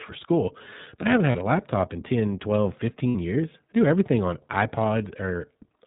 for school, but I haven't had a laptop in 10, 12, 15 years. I do everything on iPods or